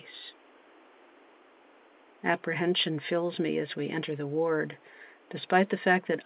face. Apprehension fills me as we enter the ward. Despite the fact that